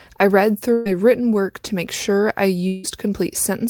I read through my written work to make sure I used complete